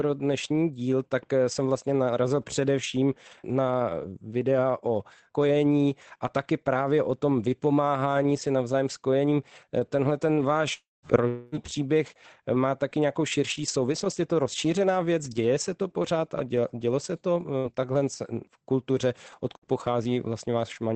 pro dnešní díl, tak eh, jsem vlastně narazil především na videa o kojení a taky právě o tom vypomáhání si navzájem s kojením. Eh, tenhle ten váš rodinný příběh eh, má taky nějakou širší souvislost. Je to rozšířená věc, děje se to pořád a dělo se to takhle v kultuře, odkud pochází vlastně váš